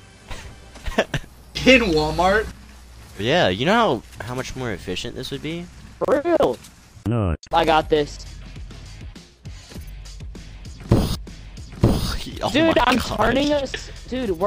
in Walmart. Yeah, you know how, how much more efficient this would be? For real. No. I got this. Oh dude, I'm gosh. turning us. Dude,